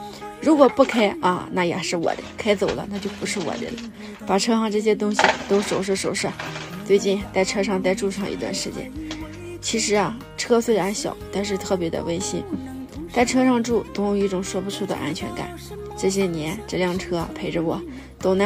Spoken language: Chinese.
如果不开啊，那也是我的；开走了，那就不是我的了。把车上这些东西都收拾收拾，最近在车上再住上一段时间。其实啊，车虽然小，但是特别的温馨，在车上住总有一种说不出的安全感。这些年，这辆车陪着我走南